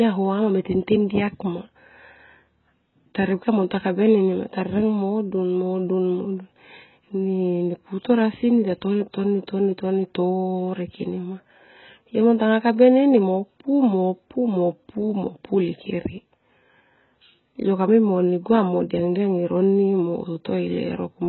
huam ma me tenten diak ma. Toripka mo ntanga kaben enima ta rieng mo dun mo dun modun, ne putor asini tatoni torek, torek enima. Yo mo ntanga kaben eni mo pu mopu, mopu, mopu likere. Yo kamogua mo diang, diang e roni mo to e lero komun